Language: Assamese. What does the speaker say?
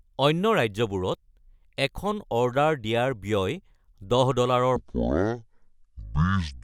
অন্য ৰাজ্যবোৰত, এখন অৰ্ডাৰ দিয়াৰ ব্য়য় ১০ ডলাৰৰ পৰা ২০